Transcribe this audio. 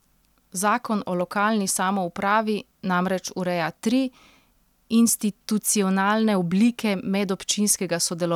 Zakon o lokalni samoupravi namreč ureja tri institucionalne oblike medobčinskega